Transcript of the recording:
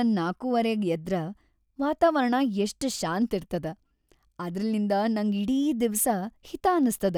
ನಾಕೂವರಿಗ್‌ ಎದ್ರ ವಾತಾವರಣ ಎಷ್ಟ ಶಾಂತಿರ್ತದ, ಅದ್ರ್ಲಿಂ‌ದ ನಂಗ್ ಇಡೀ‌ ದಿವ್ಸ ಹಿತಾ ಅನಸ್ತದ.